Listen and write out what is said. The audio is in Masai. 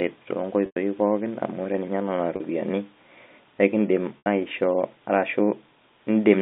tonkoitoi pookin amu ore nona ropiyiani ekindim aishoo ashu indim